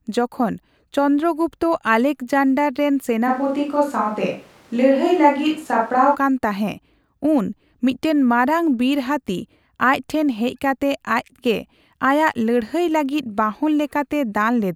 ᱡᱚᱠᱷᱚᱱ ᱪᱚᱱᱫᱚᱨᱚᱜᱩᱯᱛᱚ ᱟᱞᱮᱠᱡᱟᱱᱰᱟᱨ ᱨᱮᱱ ᱥᱮᱱᱟᱯᱚᱛᱤ ᱠᱚ ᱥᱟᱸᱣᱛᱮ ᱞᱟᱹᱲᱦᱟᱹᱭ ᱞᱟᱹᱜᱤᱫ ᱥᱟᱯᱲᱟᱣ ᱠᱟᱱ ᱛᱟᱸᱦᱮ ᱾ ᱩᱱ ᱢᱤᱫᱴᱟᱝ ᱢᱟᱨᱟᱝ ᱵᱤᱨ ᱦᱟᱹᱛᱤ ᱟᱪ ᱴᱷᱮᱱ ᱦᱮᱪ ᱠᱟᱛᱮ ᱟᱪᱜᱮ ᱟᱭᱟᱜ ᱞᱟᱹᱲᱦᱟᱹᱭ ᱞᱟᱹᱜᱤᱫ ᱵᱟᱦᱚᱱ ᱞᱮᱠᱟᱛᱮ ᱫᱟᱱ